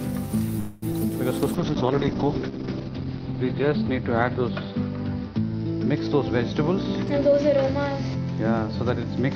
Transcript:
already cooked we just need to add those mix those vegetables and those aromas yeah so that it's mixed